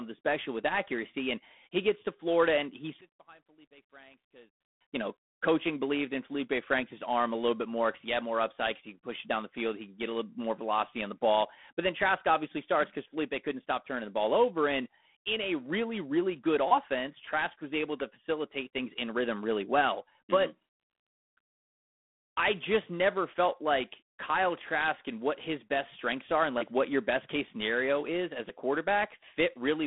special with accuracy. And he gets to Florida and he sits behind Felipe Franks because, you know, coaching believed in Felipe Franks' arm a little bit more because he had more upside because he could push it down the field. He could get a little more velocity on the ball. But then Trask obviously starts because mm. Felipe couldn't stop turning the ball over. And in a really, really good offense, Trask was able to facilitate things in rhythm really well. But mm-hmm. I just never felt like Kyle Trask and what his best strengths are and like what your best case scenario is as a quarterback fit really